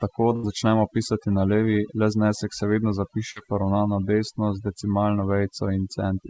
tako, da začnemo pisati na levi, le znesek se vedno zapiše poravnano desno, z decimalno vejico in centi.